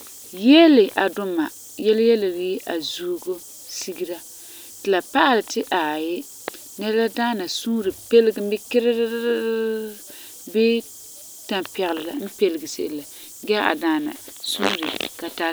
yeele a duma yele yele wuu a zuugo sigera ti la pa'alɛ ti aai, nɛra la daana suure pelege mɛ kirii bii tampɛgelum la n pelege se'em la gee a daana suure ka tari